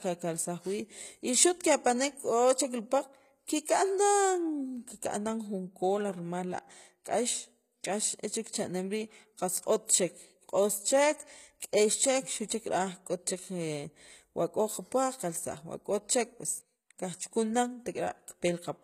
kikalsakj wii' y xu't ke'apanek k'o chek kipuwaq kikanan kikanan jun cola rimal la k'ax k'ax e chek cha'neem rii' qas otz chek q'os chek k'ey chek xu' chek ra'aj k'ot chek wa k'o qapuwaq kalsaj o wa k'ot chek kajchukun nan tek'ara' kipe qapuwaq.